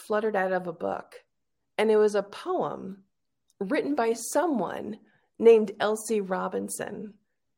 fluttered out of a book. And it was a poem written by someone named Elsie Robinson.